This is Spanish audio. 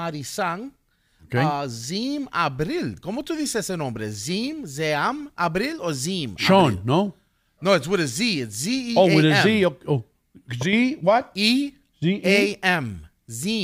okay. uh, Zim Abril. ¿Cómo tú dices ese nombre? Zim, Zeam Abril o Zim? Sean, Abril? no? No, it's with a Z. It's Z E A M. Oh, with a Z. Oh, Z what? E Z A M. Zim